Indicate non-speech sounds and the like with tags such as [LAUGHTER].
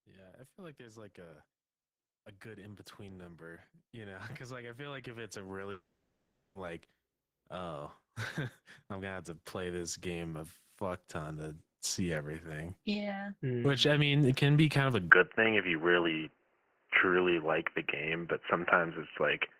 Yeah, I feel like there's like a a good in between number, you know, because [LAUGHS] like I feel like if it's a really like, oh, [LAUGHS] I'm gonna have to play this game a fuck ton to see everything. Yeah. mm Which I mean, it can be kind of a good thing if you really truly like the game, but sometimes it's like